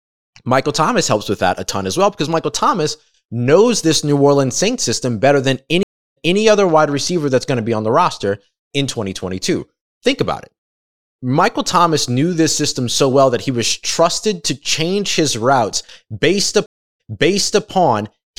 Michael Thomas helps with that a ton as well because Michael Thomas knows this New Orleans Saints system better than any other wide receiver that's going to be on the roster in 2022. Think about it. Michael Thomas knew this system so well that he was trusted to change his routes based upon